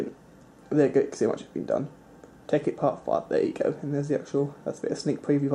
There you go, you can see how much has been done. Take it part five. There you go, and there's the actual. That's a bit of sneak preview,